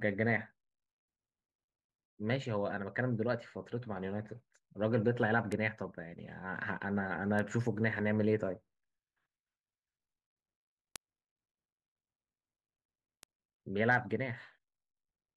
جناح ماشي هو انا بتكلم دلوقتي في فترته مع اليونايتد الراجل بيطلع يلعب جناح طب يعني ه- انا انا بشوفه جناح هنعمل ايه طيب بيلعب جناح